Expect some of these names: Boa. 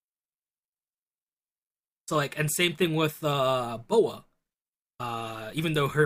So like, and same thing with uh, Boa. Uh, even though her